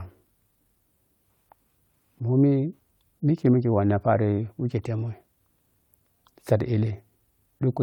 mhommi mikye-mikye wanna paari mikye temoi saɗ ɛlɛi ɗhukuȝum